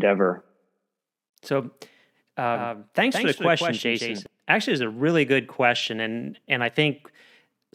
endeavor so, um, thanks for the question, Jason. Actually, it's a really good question, and and I think